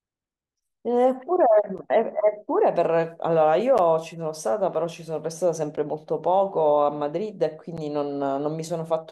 Eppure, e- eppure per... Allora, io ci sono stata, però ci sono restata sempre molto poco a Madrid e quindi non, non mi sono fatto